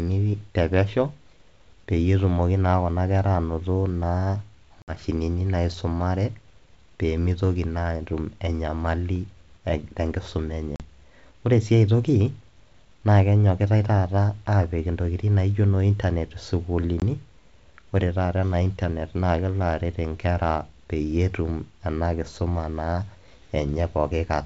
te pesho peyie etumoki naa Kuna kera ainoto naa mashini naisumare, pee meitoki naa Kuna kera aatum enyamali te enkisuma enye. Ore sii enkai toki naa enyokitai taata aapik intokitin naijo noo internet isukulini. Ore taata ena internet naa kelo aret inkera peyie etum ena kisuma enye naa pooki